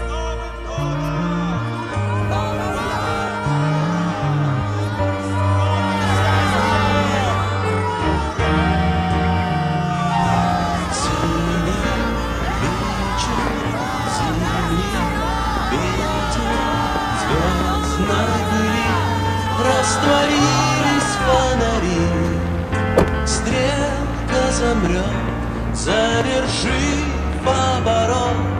замрет, завершив оборот,